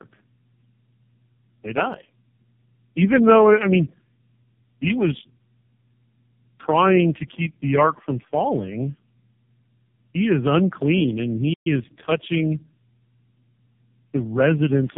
They die. Even though, I mean, he was trying to keep the ark from falling, he is unclean and he is touching the residence